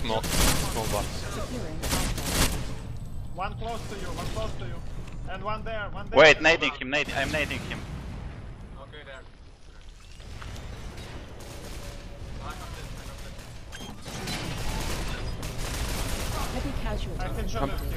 small, small box. One close to you, one close to you. And one there, one there. Wait, nading him, nading, I'm nading him. Okay, there. I have this, I have this. I can shot